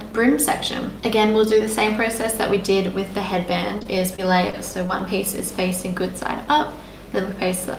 brim section. Again, we'll do the same process that we did with the headband is we lay it so one piece is facing good side up, then we place the